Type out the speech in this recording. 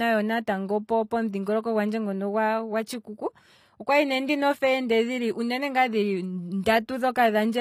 nayo natango pomudhingoloko ngono gwandje gwatshikuku, okwaline ndina eefelende uunene ngaa dhoka dhili ndatu, dhandje